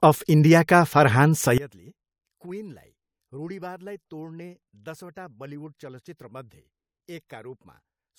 of इन्डियाका फरहान सैयदले क्विनलाई रूढिवादलाई तोड्ने दसवटा बलिउड चलचित्रमध्ये एकका रूपमा